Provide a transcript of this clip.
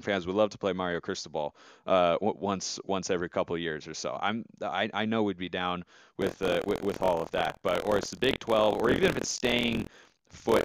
fans would love to play Mario Cristobal uh, once once every couple years or so. I'm I, I know we'd be down with, uh, with with all of that. But or it's the Big 12, or even if it's staying foot